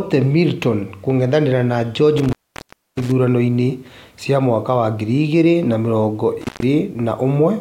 Milton kũng'ethanĩra na George ithurano-iĩn cia mwaka wa ngiri igĩrĩ na mĩrongo ĩrĩ na ũmwe